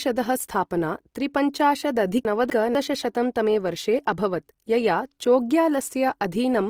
स्थापना त्रिपञ्चाशदधिक नवदशशतं तमे वर्षे अभवत्, यया चोग्यालस्य अधीनं